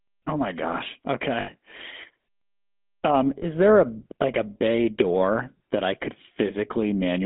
Oh my gosh. Okay. Um, is there a like a bay door that I could physically manually